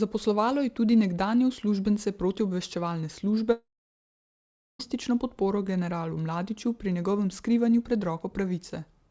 Zaposlovalo je tudi nekdanje uslužbence protiobveščevalne službe, logistično podporo generalu Mladiću pri njegovem skrivanju pred roko pravice.